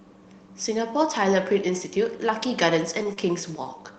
Singapore Tyler Print Institute Lucky Gardens and King's Walk